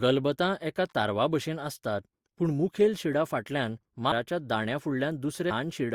गलबतां एका तारवाभशेन आसतात, पूण मुखेल शिडा फाटल्यान, मात येऱ्याच्या दांड्याफुडल्यान दुसरें ल्हान शीड